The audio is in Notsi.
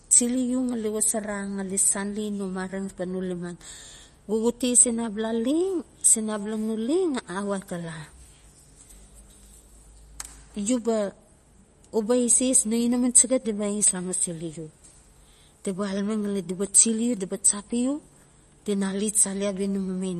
chili yo ngali xosora ngali sanli no mareng pan no liman xuxute sin abala leng sin abala no leng awe atala uba, uba eses no inaman chax di ba es amusili u, di ba xalame ngali di ba chili yu di ba chapiu di na alet chali abia no mamainang.